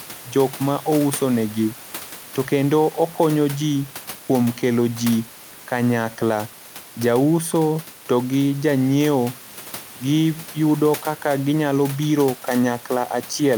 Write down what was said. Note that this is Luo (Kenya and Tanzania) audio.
jok ma ouso negi. To kendo okonyo ji kuom kelo ji kanyakla. Jauso to gi janyiewo, giyudo kaka ginyalo biro kanayakla achiel.